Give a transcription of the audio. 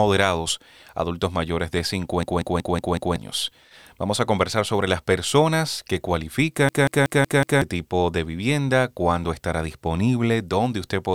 moderados a adultos mayores de 55 años. Vamos a conversar sobre las personas que cualifican tipo de vivienda, cuándo estará disponible, dónde usted puede